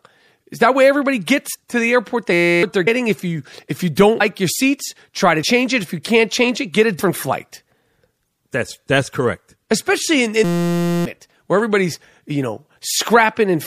Is that way everybody gets to the airport, they what they're getting. If you if you don't like your seats, try to change it. If you can't change it, get a different flight. That's that's correct. Especially in, in climate where everybody's, you know, scrapping and